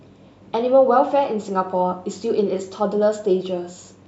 animal welfare in Singapore is still in its toddler stages